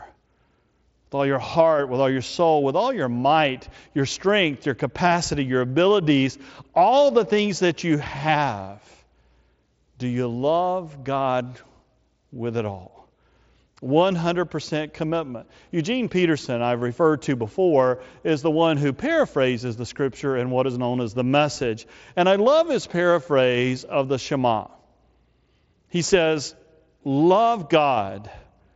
With all your heart, with all your soul, with all your might, your strength, your capacity, your abilities, all the things that you have. Do you love God with it all? 100% commitment. Eugene Peterson, I've referred to before, is the one who paraphrases the scripture in what is known as the message. And I love his paraphrase of the Shema. He says, Love God,